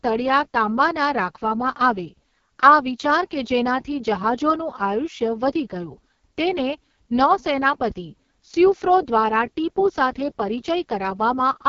તળીયા તાંબાના રાખવામાં આવે, આ વિચાર કે જેનાથી જહાજોનું આયુષ્ય વધી ગયું તેને નૌસેનાપતિ સ્યુફ્રોં દ્વારા ટીપુ સાથે પરિચય કરાવવામાં